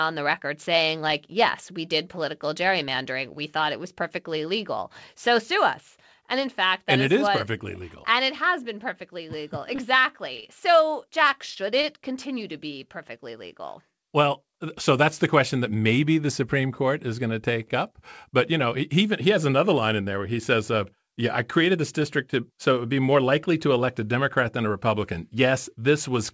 on the record saying, like, yes, we did political gerrymandering. We thought it was perfectly legal. So sue us. And in fact, and is it is what, perfectly legal. And it has been perfectly legal. exactly. So, Jack, should it continue to be perfectly legal? Well, so that's the question that maybe the Supreme Court is going to take up. But you know, he even he has another line in there where he says, uh, "Yeah, I created this district to so it would be more likely to elect a Democrat than a Republican." Yes, this was